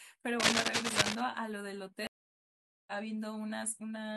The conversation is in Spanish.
pero bueno, regresando a, a lo del hotel, estaba viendo unas,